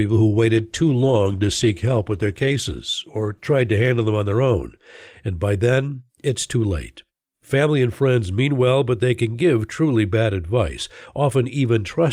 people who waited too long to seek help with their cases or tried to handle them on their own, and by then it's too late. Family and friends mean well, but they can give truly bad advice. Often, even trusted